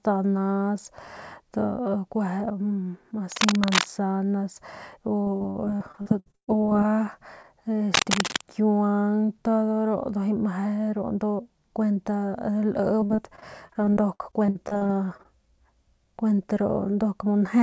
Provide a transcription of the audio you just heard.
danas kueje asi manzanas u datua este bikiuang todo deru dojoi mje kuen lebat run duk kuenta duk ru njedat